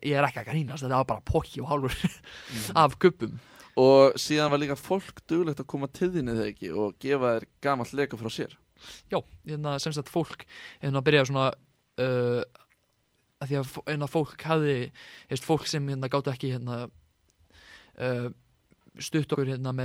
ég er ekki að grínast þetta var bara póki og hálfur mm. af kuppum Og síðan var líka fólk duglegt að koma til þínu þegar ekki og gefa þér gamalt leka frá sér Já, hérna semst að fólk hérna byrjaði svona uh, að því að hérna, fólk hafi, hefst, fólk sem hérna gátt ekki hérna uh, stutt okkur hérna með